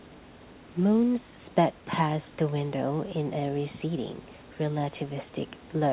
Moons sped past the window in a receding, relativistic blur.